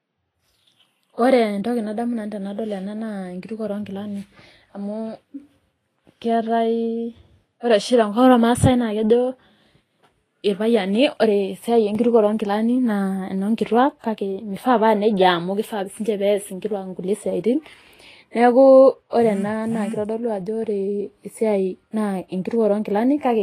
Ore entoki nadamu nanu tenadol ena naa ekitukure oo nkilani amu keetae, ore oshi tenkop oormasai naa kejo ore esiai ekitukuore oo nkilani naa enoo nkituaak naa mifaa naa nejia amu kifaa sininche nees inkituaak inkulie siaatin neeku ore ena naa kitodolu ajo ore esiaai ekutukuoto oogilani kake